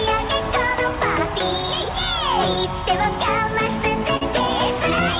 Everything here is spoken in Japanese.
look out.